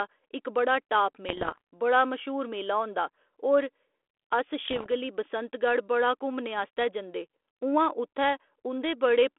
इक बड़ा टाप मेला बड़ा मश्हूर मेला होंदा होर अस शिवगली बसंतगढ़ बड़ा घूमने आस्तै जंदे उ'आं उत्थै उं'दे बड़े